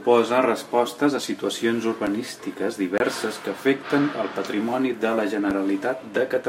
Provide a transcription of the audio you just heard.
Proposa respostes a situacions urbanístiques diverses que afecten el patrimoni de la Generalitat de